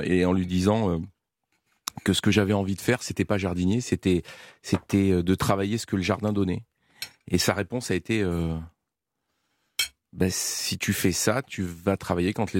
et en lui disant que ce que j'avais envie de faire, c'était pas jardinier, c'était, c'était de travailler ce que le jardin donnait. Et sa réponse a été ben, si tu fais ça, tu vas travailler quand les